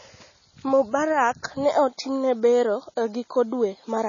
Mubarak ne otimne bero giko dwe mar